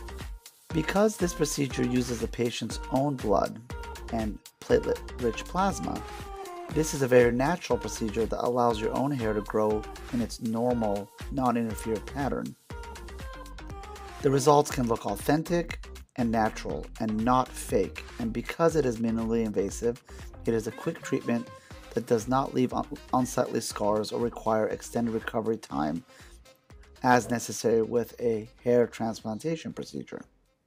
Because this procedure uses the patient's own blood and platelet rich plasma, this is a very natural procedure that allows your own hair to grow in its normal, non interfered pattern the results can look authentic and natural and not fake, and because it is minimally invasive, it is a quick treatment that does not leave unsightly scars or require extended recovery time as necessary with a hair transplantation procedure.